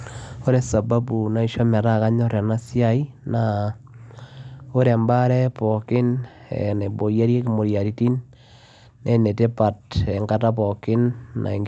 Ore sababu naisho metaa kanyorr ena siai naa ore embaare pookin ee naiboorieki imoyiaaritin naa enetipat enkata pookin enaa